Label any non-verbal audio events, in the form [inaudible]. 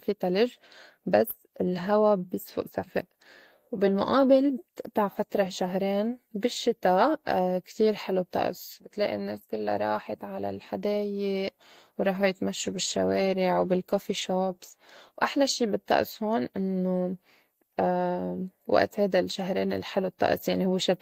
في تلج بس الهوا بيسفُئ سفئ، وبالمُئابل بتئطع فترى شهرين بالشّتا [hesitation] كتير حلو الطّئس، بتلائي النّاس كلّا راحت على الحدايئ وراحو يتمشّو بالشّوارع وبال coffee shops. وأحلى شي بالطّئس هون إنّو [hesitation] وئت هيدا الشّهرين الحلو الطّئس يعني هوّ